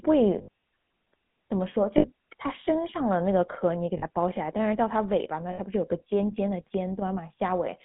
胃，怎么说？就它身上的那个壳你给它剥下来，但是到它尾巴那儿，它不是有个尖尖的尖端嘛，虾尾，